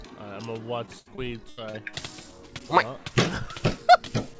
I'm gonna watch Squeed try. Oh.